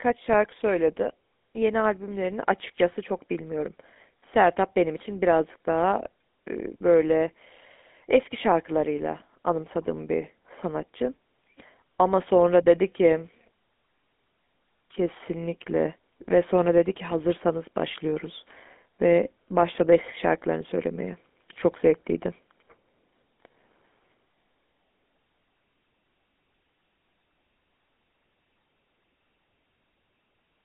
birkaç şarkı söyledi. Yeni albümlerini açıkçası çok bilmiyorum. Sertab benim için birazcık daha e, böyle eski şarkılarıyla anımsadığım bir sanatçı. Ama sonra dedi ki kesinlikle ve sonra dedi ki hazırsanız başlıyoruz. ve başladı eski şarkılarını söylemeye. Çok zevkliydi.